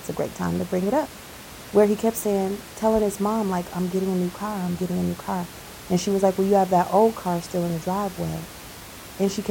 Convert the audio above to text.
it's a great time to bring it up, where he kept saying, telling his mom, like, I'm getting a new car, I'm getting a new car. And she was like, Well, you have that old car still in the driveway. And she